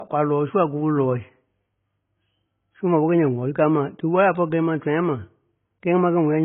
kwa lɔɔ sua kúfe lɔɔi. So ḿva pɔ̂ri kɛ̂i nyɛ̃ɛ ŋ̀wɛli káa ma, dí wɛ́li a pɔ̂ri kɛ̂i ma tɔ̃yâ mà. Kɛ́ɛ ŋá máŋ kɛ́ moi ya